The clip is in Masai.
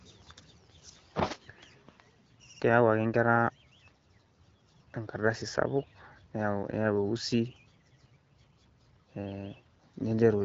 Keyau ake nkera enkrdasi sapuk, neyau eusi, ninteru